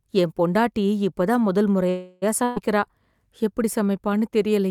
என் பொண்டாட்டி இப்பதான் முதல் முறையா சமைக்கிறா, எப்படி சமைப்பான்னு தெரியலயே?